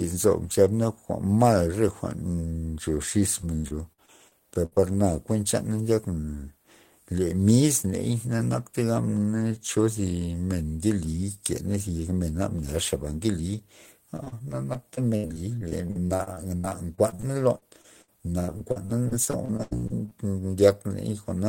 nzo nchab- nchab n ajwa'n mal jwa'n ncho xis men per par kuen chana ndyak le mis ney nana naktey cho zi men nkeliy teyia zi yek mena xaba nke liy na nak tamen nliy na- na nkuana lon na nkuana za jwa'na ndyak ney jwa'na